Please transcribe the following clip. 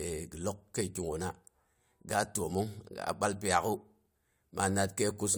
gi lok kəi kiguna ga təomong a bwal plok'aak'n. ma nar kəi kus